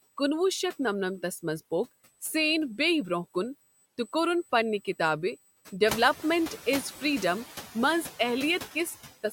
کُنہٕ وُہ شتھ نمنمتس منز ، پو٘ك سین بییہ بر٘ونہہ كُن تہٕ كورُن پننہِ كِتابہِ ڈیولپمینٹ ایز فر٘یڈم منز اہلِیت كِس